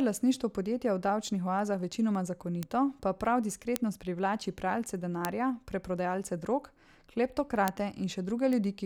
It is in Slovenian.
lastništvo podjetja v davčnih oazah večinoma zakonito, pa prav diskretnost privlači pralce denarja, preprodajalce drog, kleptokrate in še druge ljudi,